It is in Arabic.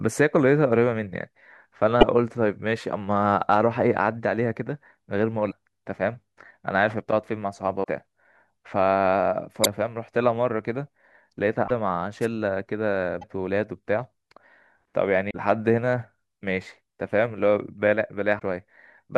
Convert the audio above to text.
بس هي كليتها قريبه مني يعني فانا قلت طيب ماشي اما اروح ايه اعدي عليها كده من غير ما اقول لها انت فاهم انا عارف هي بتقعد فين مع صحابها وبتاع ف... فروحت انت فاهم رحت لها مره كده لقيتها قاعده مع شله كده بنات وولاد وبتاع طب يعني لحد هنا ماشي انت فاهم اللي هو بلا... بلاحه شويه